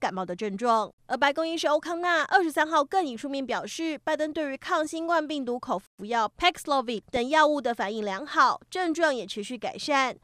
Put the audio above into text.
感冒的症状。而白宫医生欧康纳二十三号更以书面表示，拜登对于抗新冠病毒口服药 Paxlovid 等药物的反应良好，症状也持续改善。